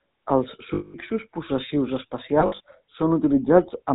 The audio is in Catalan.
Els sufixos possessius especials són utilitzats